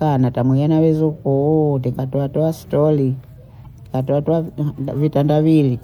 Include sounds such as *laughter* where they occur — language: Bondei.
natamwiya na vizukuu ndikatoatoa stori, nkatotoa *hesitation* vi- vitendawili,